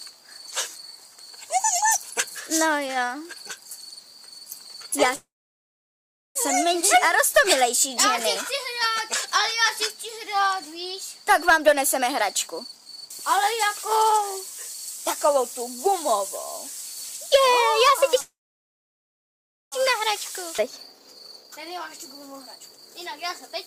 No jo. Já jsem menší a rostomilejší, Jenny. Já chci hrát. Ale já si chci hrát, víš? Tak vám doneseme hračku. Ale jakou? Takovou tu gumovou. Je, yeah, já se těším na hračku. Tady máš tu gumovou hračku. Jinak já jsem